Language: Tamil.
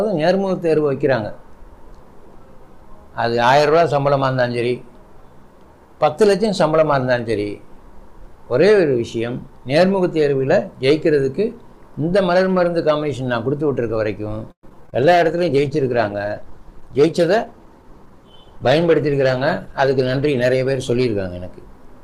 தான் நேர்முக தேர்வு வைக்கிறாங்க அது ரூபா சம்பளமாக இருந்தாலும் சரி பத்து லட்சம் சம்பளமாக இருந்தாலும் சரி ஒரே ஒரு விஷயம் நேர்முக தேர்வில் ஜெயிக்கிறதுக்கு இந்த மலர் மருந்து காம்பினேஷன் நான் கொடுத்து விட்டுருக்க வரைக்கும் எல்லா இடத்துலையும் ஜெயிச்சிருக்கிறாங்க ஜெயித்ததை பயன்படுத்தியிருக்கிறாங்க அதுக்கு நன்றி நிறைய பேர் சொல்லியிருக்காங்க எனக்கு